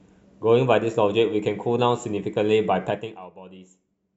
going by this logic we can cool down significantly by patting our bodies